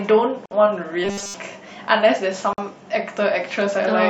don't want risks unless there some actors actual are like